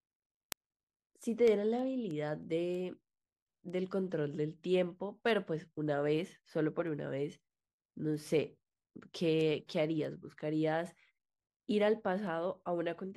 si te dieran la habilidad de, del control del tiempo, pero pues una vez, solo por una vez, no sé, ¿qué, qué harías? ¿Buscarías ir al pasado a un